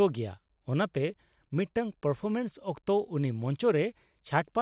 ᱜᱮᱭᱟ, ᱚᱱᱟᱛᱮ ᱢᱤᱫᱴᱟᱝ ᱯᱟᱨᱯᱷᱚᱨᱢᱮᱱᱥ ᱚᱠᱛᱚ ᱩᱱᱤ ᱢᱚᱧᱪᱚᱨᱮ ᱪᱷᱟᱴᱯᱟᱴ